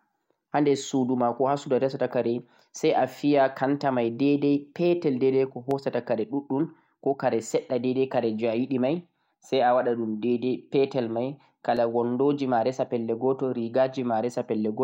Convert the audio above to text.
ha nder suduma koh sudu karema. Sai a tefa capinter wara lara no hani sai o gwada sai